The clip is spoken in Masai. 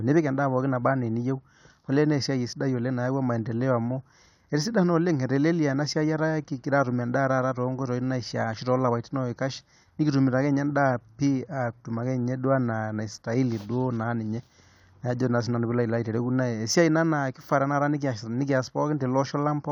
nipik endaa pooki naba anaa eniyieu amu ataa ekingira atum endaa tonkoitoi naishaa ashu tolapaitin oikash nikitumito akeenye endaa pii atum anaa enaistaili na esiai na kishaa pikiaa pooki tolosho